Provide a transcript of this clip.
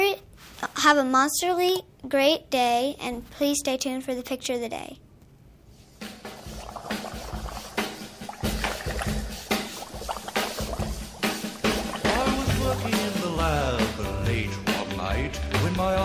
have a monsterly great day, and please stay tuned for the picture of the day.